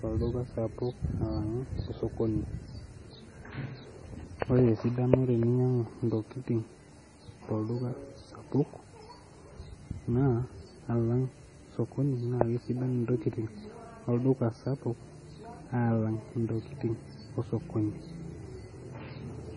tolduka sapuk alangu osokoni ore esidano teninyangu ntokitin tolduka sapuk na alang na alang osokoni na kesidai ntokitin olduka sapuk amu kesidai ntokitin olduka sapuk alang nosokoni